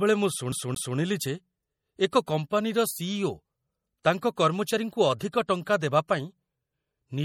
ମୁଁ ଶୁଣିଲି ଯେ ଏକ କମ୍ପାନୀର ସି.ଇ.ଓ. ତାଙ୍କ କର୍ମଚାରୀଙ୍କୁ ଅଧିକ ଟଙ୍କା ଦେବା ପାଇଁ